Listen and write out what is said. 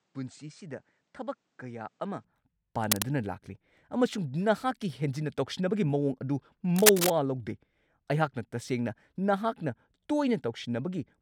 ꯄꯨꯟꯁꯤꯁꯤꯗ ꯊꯕꯛ ꯀꯌꯥ ꯑꯃ ꯄꯥꯟꯅꯗꯨꯅ ꯂꯥꯛꯂꯤ ꯑꯃꯁꯨꯡ ꯅꯍꯥꯛꯀꯤ ꯍꯦꯟꯖꯤꯟꯅ ꯇꯧꯁꯤꯟꯅꯕꯒꯤ ꯃꯋꯣꯡ ꯑꯗꯨ ꯃꯋꯥ ꯂꯧꯗꯦ ꯫ ꯑꯩꯍꯥꯛꯅ ꯇꯁꯦꯡꯅ ꯅꯍꯥꯛꯅ ꯇꯣꯏꯅ ꯇꯧꯁꯤꯟꯅꯕꯒꯤ